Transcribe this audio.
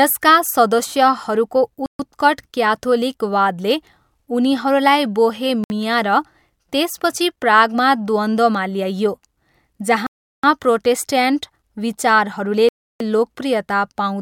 यसका सदस्यहरूको उत्कट क्याथोलिकवादले उनीहरूलाई बोहेमिया र त्यसपछि प्रागमा द्वन्द्वमा ल्यायो, जहाँ प्रोटेस्ट्यान्ट विचारहरूले लोकप्रियता पाउँदै